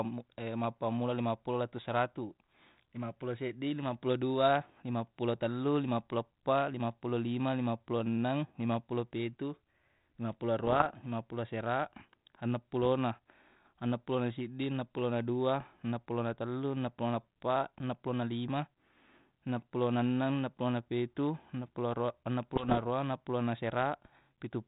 mappammula limappulo lettu seratu limappulo seddi limappulo dua limappulo tellu limappulo eppa limappulo lima limappulo enneng limappulo pitu limappulo aruwa limappulo asera enneng pulona enneng pulana seddi enneng pulona dua enneng pulona tellu enneng pulona eppa enneng pulona lima enneng pulona enneng enneng pulona pitu enneng pulona aruwa- enneng pulona aruwa enneng pulona asera